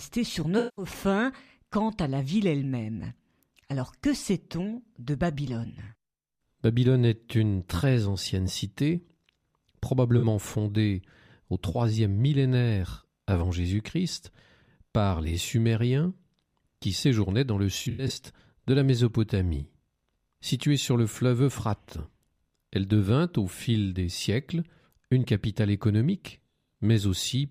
restés sur notre fin quant à la ville elle-même. Alors que sait-on de Babylone Babylone est une très ancienne cité, probablement fondée au troisième millénaire avant Jésus-Christ par les Sumériens qui séjournaient dans le sud-est de la Mésopotamie. Située sur le fleuve Euphrate, elle devint au fil des siècles une capitale économique, mais aussi